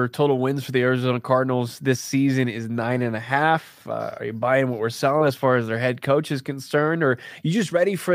total wins for the Arizona Cardinals this season is nine and a half. Uh, are you buying what we're selling as far as their head coach is concerned, or you just ready for